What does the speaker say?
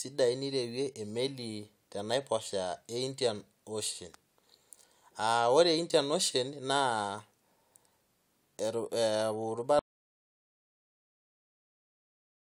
sidain nirewie emeli tenaiposha e Indian Ocean Ore Indian Ocean naa